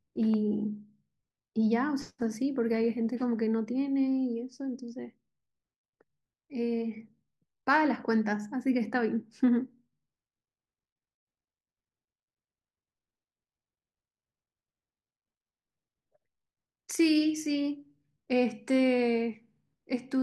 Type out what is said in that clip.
y, y ya, o sea, sí, porque hay gente como que no tiene y eso, entonces eh, paga las cuentas, así que está bien. Sí, sí, este,